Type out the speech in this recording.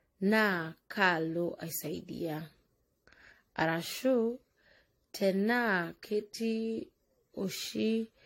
naa kaalo aisaidia. Arashu, tenaa ketii oshi